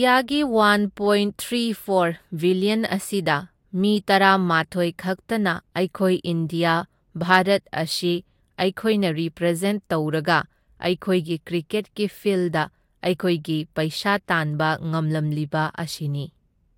ꯏꯟꯗ꯭ꯌꯥꯒꯤ one point three four billion ꯑꯁꯤꯗ ꯃꯤ ꯇꯔꯥ ꯃꯥꯊꯣꯏ ꯈꯛꯇꯅ ꯑꯩꯈꯣꯏ ꯏꯟꯗ꯭ꯌꯥ ꯚꯥꯔꯠ ꯑꯁꯤ ꯑꯩꯈꯣꯏꯅ ꯔꯦꯄ꯭ꯔꯖꯦꯟ ꯇꯧꯔꯒ ꯑꯩꯈꯣꯏꯒꯤ ꯀ꯭ꯔꯤꯀꯦꯠꯒꯤ ꯐꯤꯜꯗ ꯑꯩꯈꯣꯏꯒꯤ ꯄꯩꯁꯥ ꯇꯥꯟꯕ ꯉꯝꯂꯝꯂꯤꯕ ꯑꯁꯤ꯫